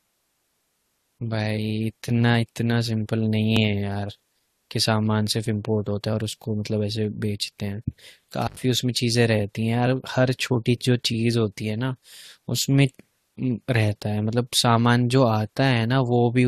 भाई इतना इतना सिंपल नहीं है यार कि सामान सिर्फ इम्पोर्ट होता है और उसको मतलब ऐसे बेचते हैं काफ़ी उसमें चीज़ें रहती हैं यार हर छोटी जो चीज़ होती है ना उसमें म, रहता है मतलब सामान जो आता है ना वो भी